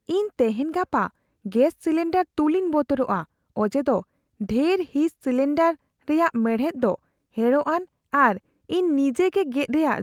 ᱤᱧ ᱛᱮᱦᱮᱧ ᱜᱟᱯᱟ ᱜᱮᱥ ᱥᱤᱞᱤᱱᱰᱟᱨ ᱛᱩᱞᱤᱧ ᱵᱚᱛᱚᱨᱚᱜᱼᱟ ᱚᱡᱮ ᱫᱚ ᱰᱷᱮᱨ ᱦᱤᱸᱥ ᱥᱤᱞᱤᱱᱰᱟᱨ ᱨᱮᱭᱟᱜ ᱢᱮᱬᱦᱮᱫ ᱫᱚ ᱦᱮᱲᱚᱜᱼᱟᱱ ᱟᱨ ᱤᱧ ᱱᱤᱡᱮᱜᱮ ᱜᱮᱫ ᱨᱮᱭᱟᱜ